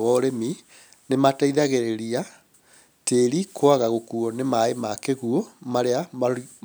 wa ũrĩmi, nĩ mateithagĩrĩria, tĩri kwaga gũkuwo nĩ maĩ ma kĩguo, marĩa